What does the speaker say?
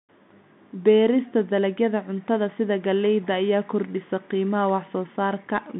Beerista dalagyada cuntada sida galleyda ayaa kordhisa qiimaha wax soo saarka